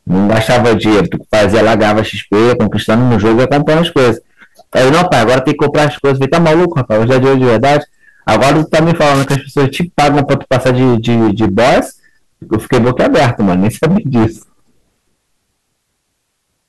Não gastava dinheiro. Tu fazia lá, ganhava XP, ia conquistando no jogo e ia comprando as coisas. Aí ele, não, pai, agora tem que comprar as coisas. Eu falei, tá maluco, rapaz? Hoje é dinheiro de verdade. Agora tu tá me falando que as pessoas te pagam pra tu passar de, de, de boss? Eu fiquei boquiaberto, mano. Nem sabia disso.